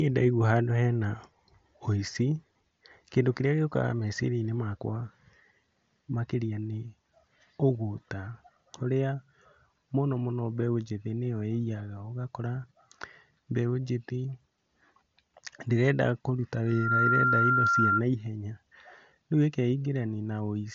ndaigua handũ hena wũici, kĩndũ kĩrĩa gĩũkaga meciria-inĩ makwa makĩria nĩ ũgũta ũrĩa mũno mũno mbeũ njĩthĩ nĩyo ĩiyaga ũgakora mbeũ njĩthĩ ndĩrenda kũruta wĩra ĩrenda indo cia naihenya, rĩu ĩkeingĩrania na wĩici.